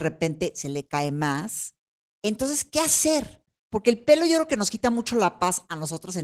repente se le cae más. Entonces, ¿qué hacer? Porque el pelo yo creo que nos quita mucho la paz a nosotros en